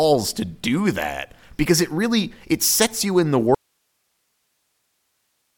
balls to do that because it really it sets you in the world